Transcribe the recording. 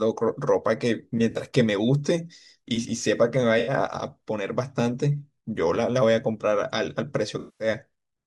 cro- ropa que mientras que me guste y, y sepa que me vaya a a poner bastante, yo la, la voy a comprar al, al precio sea,